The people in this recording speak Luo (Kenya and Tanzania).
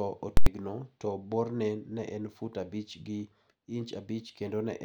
otegno ka borne ne en fut abich gi inj abich kendo ne